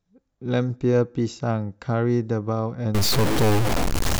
Lemper Pisang Kari Debal and Soto